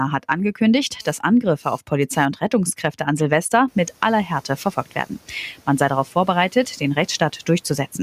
hat angekündigt, dass Angriffe auf Polizei und Rettungskräfte an Silvester mit aller Härte verfolgt werden. Man sei darauf vorbereitet, den Rechtsstaat durchzusetzen.